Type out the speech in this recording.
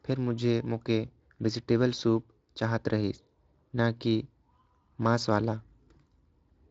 तुमन मोके vegetable soup का के